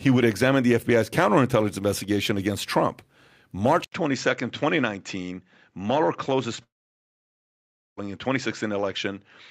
he would examine the FBI's counterintelligence investigation against Trump. March 22, 2019, Mueller closed a special meddling in 2016 election